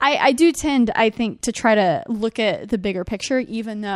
I, I do tend, I think, to try to look at the bigger picture, even though,